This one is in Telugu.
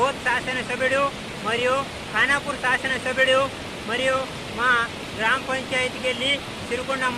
బోత్ శాసనసభ్యుడు మరియు ఖానాపూర్ శాసనసభ్యుడు మరియు మా గ్రామ పంచాయతీకి వెళ్ళి సిరికొండ